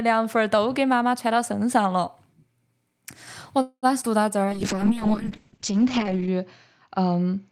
凉粉都给妈妈穿到身上了。我当时读到这儿，一方面我很惊叹于，嗯，